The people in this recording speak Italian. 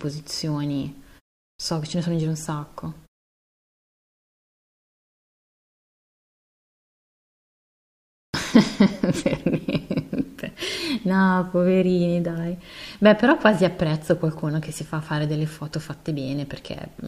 posizioni? So che ce ne sono in giro un sacco. Per niente. No, poverini, dai. Beh, però quasi apprezzo qualcuno che si fa fare delle foto fatte bene perché